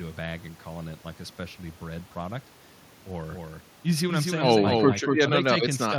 a bag and calling it like a specialty bred product? Or you see what I'm saying? Oh, like, for sure. Yeah, no, no, it's not.